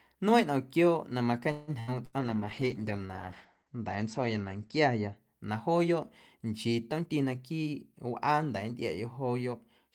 nmeiⁿꞌ ntꞌom quiooꞌ na macañjoomꞌ tsꞌo̱ⁿ na majeꞌndyo̱ na nnda̱a̱ nntsjo̱ya na nquiaya na jooyoꞌ nchii tomti naquiiꞌ wꞌaa nnda̱a̱ nntꞌiayoꞌ jooyoꞌ